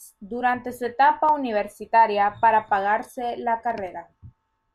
durante su etapa universitaria para pagarse la carrera.